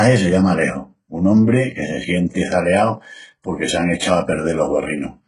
se llama Alejo, un ombri que se sienti çaleau porque s'án echau a perdel los guarrinus.